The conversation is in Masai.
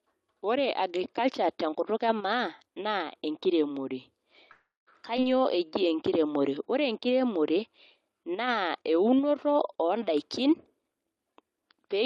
Ore agriculture tenkutuk emaa, naa enkiremore. Kainyoo eji enkiremore? Ore enkiremore naa eunuto oondaiki pee